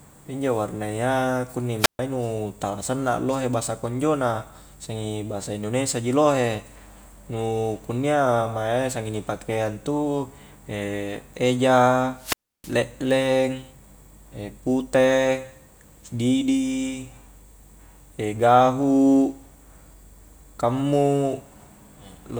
Injo warnayya kunni nu tala sanna lohe bahasa konjo na, sengi bahasa indonesia ji lohe nu kunnia mae sengi ni pakea intu eja, lekleng, pute, didi, gahu', kamummu